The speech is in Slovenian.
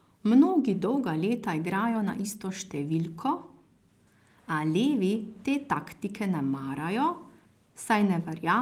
Mnogi dolga leta igrajo na isto številko, a levi te taktike ne marajo, saj ne